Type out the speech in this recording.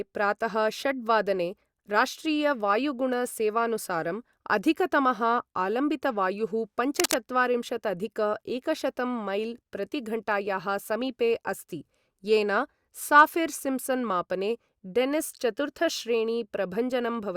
प्रातः षट् वादने, राष्ट्रीयवायुगुणसेवानुसारम्, अधिकतमः आलम्बितवायुः पञ्चचत्वारिंशदधिक एकशतं मैल् प्रतिघण्टायाः समीपे अस्ति, येन साफिर् सिम्सन् मापने, डेन्निस् चतुर्थश्रेणी प्रभञ्जनं